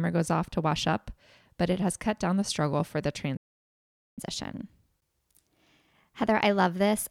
goes off to wash up, but it has cut down the struggle for the transition. Heather, I love this.